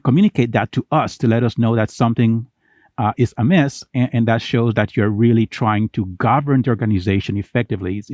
communicate that to us to let us know that something uh, is amiss, and, and, that shows that you're really trying to govern the organization effectively. Is,